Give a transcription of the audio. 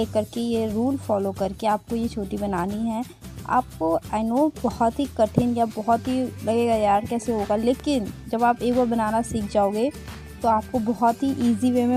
करके ये rule follow करके आपको ये छोटी बनानी है आपको आई नो बहुत ही कठिन या बहुत ही लगेगा यार कैसे होगा लेकिन जब आप एक बार बनाना सीख जाओगे तो आपको बहुत ही ईजी वे में